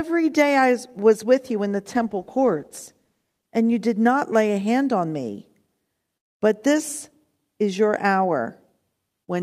Every day I was with you in the temple courts, and you did not lay a hand on me. But this is your hour when